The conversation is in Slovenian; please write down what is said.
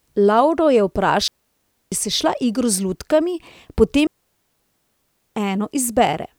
Lavro je vprašala, se šla igro z lutkami, potem eno izbere.